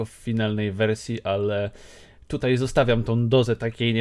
w finalnej wersji, ale tutaj zostawiam tą dozę takiej